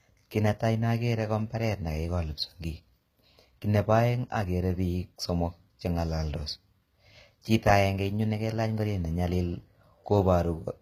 kit netai ne akere ko mbaret ne kakikol psongik kit nebo aeng akere biik somok chengalaldos chito akenge eng yu nekelach ngoriet ne nyalil kobaru kole